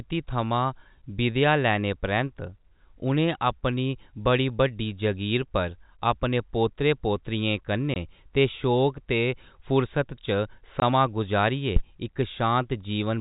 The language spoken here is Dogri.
थमां बिदेआ लैने परैंत्त, उ'नें अपनी बड़ी बड्डी जगीर पर, अपने पोतरे-पोतरियें कन्नै ते शौक ते फुरसत च समां गुजारियै इक शांत जीवन